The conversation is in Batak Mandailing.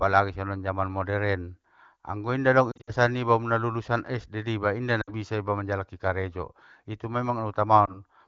apalagi songon jaman moderen anggo inda dong ijasah niba um lulusan SD doiba, inda nabisa iba manjaliki karejo, itu memang diutama